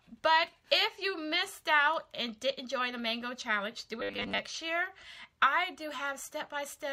But if you missed out and didn't join the Mango Challenge, do it again next year. I do have step-by-step